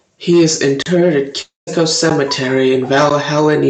He is interred at Kensico Cemetery in Valhalla, New